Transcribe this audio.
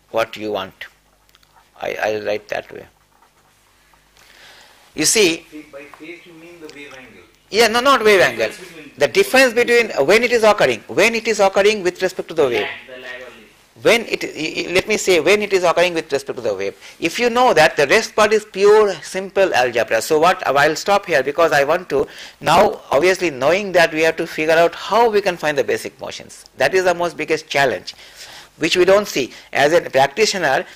what you want I, I'll write that way you see by phase you mean the wave angle yeah no not wave angle the difference between when it is occurring when it is occurring with respect to the wave when it let me say when it is occurring with respect to the wave if you know that the rest part is pure simple algebra so what i'll stop here because i want to now obviously knowing that we have to figure out how we can find the basic motions that is the most biggest challenge which we don't see as a practitioner